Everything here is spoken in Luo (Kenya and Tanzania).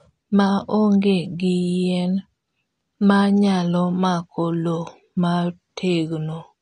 ma onge gi yien manyalo mako low motegno